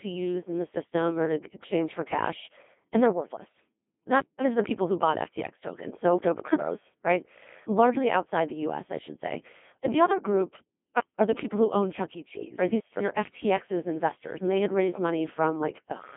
to use in the system or to exchange for cash, and they're worthless. That is the people who bought FTX tokens. So crypto bros, right? Largely outside the US, I should say. And the other group are the people who own Chuck E. Cheese, right? These are FTX's investors, and they had raised money from like a